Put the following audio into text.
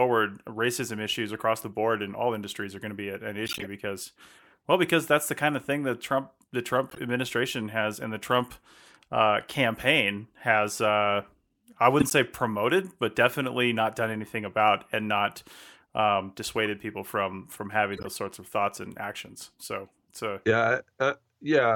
forward, racism issues across the board in all industries are going to be an issue because, well, because that's the kind of thing that Trump the Trump administration has and the Trump uh, campaign has. Uh, I wouldn't say promoted, but definitely not done anything about and not um, dissuaded people from from having those sorts of thoughts and actions. So so yeah. Uh, yeah,